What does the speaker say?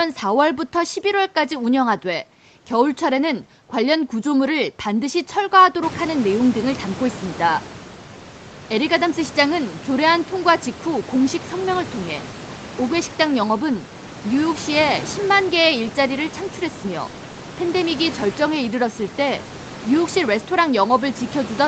4월부터 11월까지 운영하되 겨울철에는 관련 구조물을 반드시 철거하도록 하는 내용 등을 담고 있습니다. 에리가담스 시장은 조례안 통과 직후 공식 성명을 통해 오괴 식당 영업은 뉴욕시에 10만 개의 일자리를 창출했으며 팬데믹이 절정에 이르렀을 때 뉴욕시 레스토랑 영업을 지켜주던